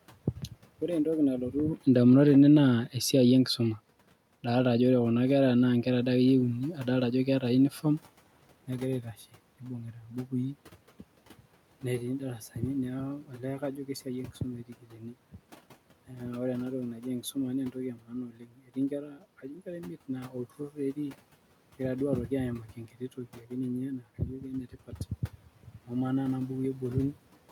Ore entoki nalotu indamunot tene naa esiai enkisuma. Adolita ajo ore kuna kera naa nkera akeyie kititi. Neibungita imbukui netii ndarasani. Olee kajo kesia enkisuma etiiki tene. Ore ena toki naji enkisuma naa entoki emaana Oleng. Etii nkera imiet naa olturur taa etii. Ekida duo aimaki enkiti toki ake naa kajo kene tipat amaa naa tenaa mbukui eboluni.